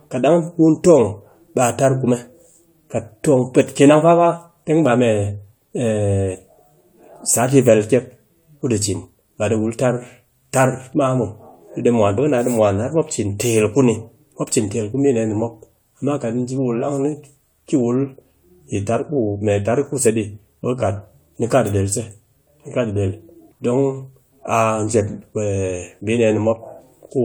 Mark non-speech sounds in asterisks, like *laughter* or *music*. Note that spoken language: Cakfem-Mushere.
Kat dang mun tong ɓe a tar kume, kat tong pwet kenan ma fa, deng muw baa mee *hesitation* sati vel kyek ku di cin, ba di wul tar ma muwbe di mwan, be khi naa di mwanhar mop cin tel ku ni, mop cin tel ku mbi dee ni mop. Amma kat di ji wul, dang ki wul, ki wul mee tarku tse di, ɓe khi kat ni kaa di deltse, ni kaa di del, don a jep *hesitation* mbi dee ni mop ku